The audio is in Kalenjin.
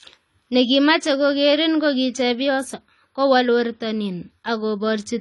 Negimache kogerin kogichepyoso, kowol wertonin, agoborchi